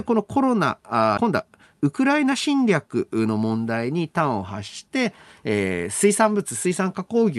このコロナあ今度はウクライナ侵略の問題に端を発して、えー、水産物、水産加工